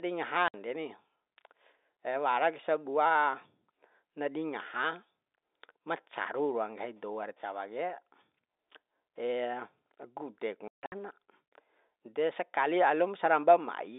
ndadi ngaha ande ni warak sabua nadi ngaha ma caru ruan nggahi dou ara jawa ke gude ku ngara na de sakali alum saramba mai